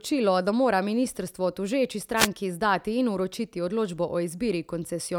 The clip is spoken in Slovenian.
odločilo, da mora ministrstvo tožeči stranki izdati in vročiti odločbo o izbiri koncesionarja.